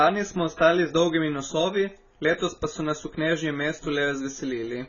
Lani smo ostali z dolgimi nosovi, letos pa so nas v knežjem mestu le razveselili.